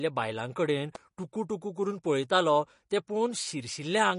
बायलांकडेन टुकूटुकू करून पळयतालो तें पळोवन शिरशिल्लें आंग